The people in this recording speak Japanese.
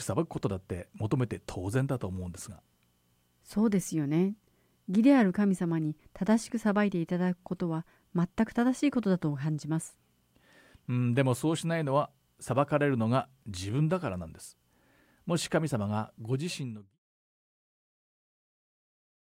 裁くことだって求めて当然だと思うんですがそうですよね義である神様に正しく裁いていただくことは全く正しいことだと感じますうんでもそうしないのは裁かれるのが自分だからなんですもし神様がご自身の義によって裁かれるのなら